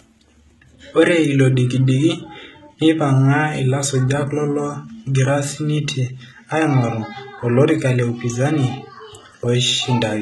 Ore ilodikidiki neipanga ilasujak lologira sininte aingoru olorika leupinzani loishindaki.